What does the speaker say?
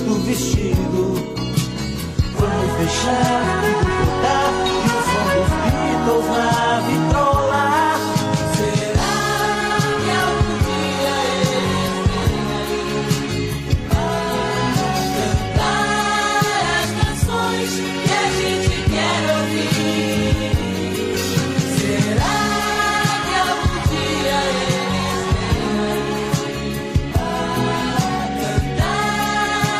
do vestido. Vai fechar.